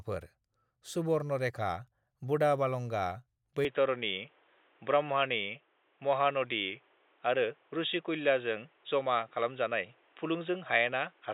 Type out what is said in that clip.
दैमाफोर: सुबर्णरेखा, बुढाबालंगा, बैतरणी, ब्राह्मणी, महानदी आरो रुशिकुल्याजों जमा खालामजानाय फुलुंजों हायेना